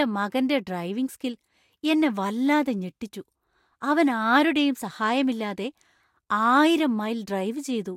മകന്‍റെ driving skill എന്നെ വല്ലാതെ ഞെട്ടിച്ചു. അവൻ ആരുടെയും സഹായമില്ലാതെ ആയിരം മൈല്‍ ഡ്രൈവ് ചെയ്തു.